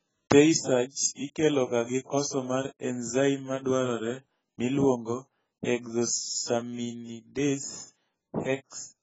tay sachs ikeloga gi koso mar enzyme madwarore miluongoni hexosaminidase(hex